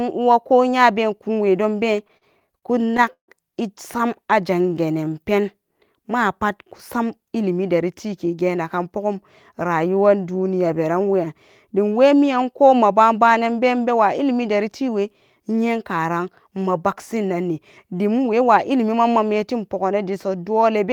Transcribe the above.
uwa ko nya be kuwe donbe, kunag isam janganen pen mapat kusam ilimi dari tike genakan pogom raywuan duniya beran weyan dim wemiyan koh maba banen beben ibewa ilimi deritiwe, nye karan mabagsinneni dim iwe bewa ilimi mawa metin poganejeso dole